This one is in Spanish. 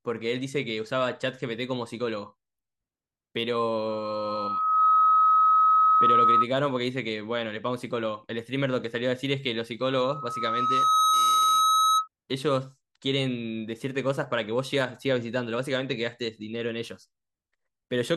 porque él dice que usaba ChatGPT como psicólogo. Pero pero lo criticaron porque dice que, bueno, le paga un psicólogo. El streamer lo que salió a decir es que los psicólogos, básicamente, eh, ellos quieren decirte cosas para que vos sigas, sigas visitándolo. Básicamente que gastes dinero en ellos. Pero yo